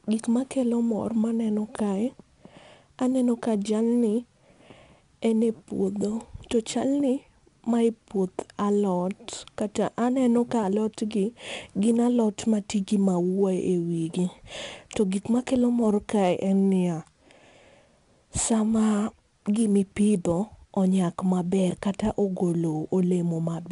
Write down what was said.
Gik makelo mor maneno kae, aneno ka jalni ene puodho to chalni mae puoth alot kata aneno ka alotgi gin alot matigi ,maua ewigi. To gik makelo mor kae en nia, sama gima ipidho onyak maber kata ogolo olemo